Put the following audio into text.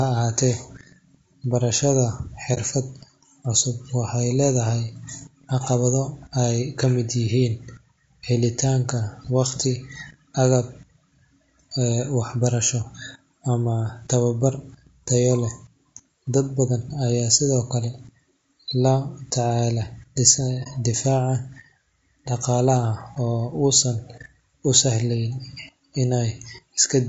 ha ahaatee, barashada xirfad cusub waxay leedahay caqabado ay ka mid yihiin helitaanka waqti, agab waxbarasho, ama tababar tayo leh. Dad badan ayaa sidoo kale la tacaala dhinaca dhaqaalaha oo uusan u sahlayn inay iska